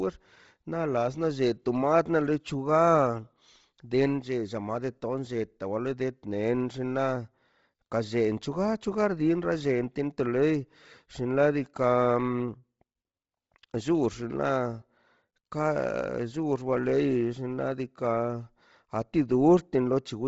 na las na lletum madle chuga den de llella ma onllet de lo ma net den ka lle chuga chuga llento to loi xinladikan llull rla ka llull warlei xull ladika a ti duxtin wichi